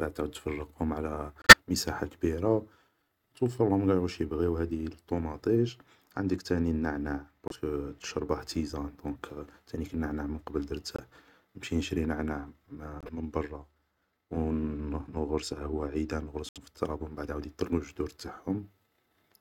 بعدا تفرقهم على مساحة كبيرة و توفرلهم قاع واش يبغيو هادي لطماطيش, عندك تاني النعناع بارسكو تشربه تيزان دونك تانيك النعناع من قبل درته, نمشي نشري نعناع من برا, و نغرسه هو عيدان نغرسهم في التراب من بعد عاود يطلقو جدور تاعهم